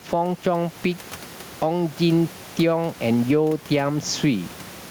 Fong Chong Pik Ong Jin Teong and Yeo Tiam Siew